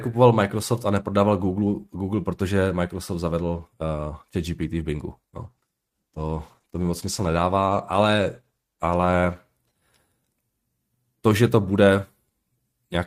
nekupoval Microsoft a neprodával Google, Google protože Microsoft zavedl uh, ChatGPT v Bingu. No. To, to mi moc smysl nedává, ale, ale to, že to bude